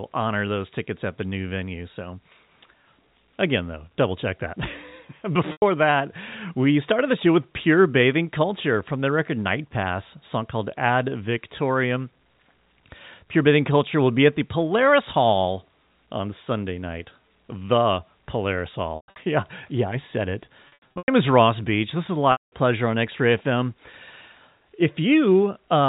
honor those tickets at the new venue. So, again, though, double check that. Before that, we started the show with Pure Bathing Culture from their record Night Pass, song called Ad Victoriam. Pure Bathing Culture will be at the Polaris Hall on Sunday night. The Polaris Hall. yeah, yeah, I said it. My name is Ross Beach. This is Live Pleasure on X Ray FM. If you uh,